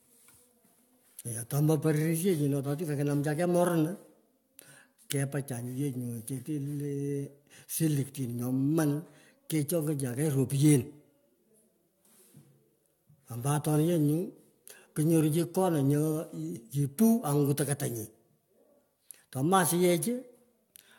Oto ombo porois yetotini kakinamchakei moron kepa cha nyo yee nyuu, chete lee siiktin nyoman, kechongonecha kei ropyen. Ombo atona yee nyu, konyere chi kona nyu yipoo angwan kuto katanyi. Tomi asiyech,